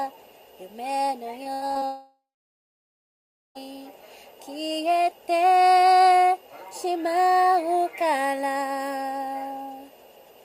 夢のよ消えてしまうから